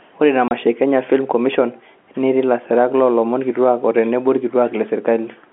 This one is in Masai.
ore ina masho e kenya film commission netii ilasirak loo lomon kituaak o tenebo ilkituak le serikali